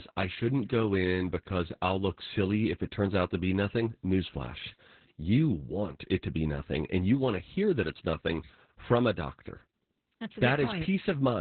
I shouldn't go in because I'll look silly if it turns out to be nothing, newsflash. You want it to be nothing, and you want to hear that it's nothing from a doctor. That's that is peace of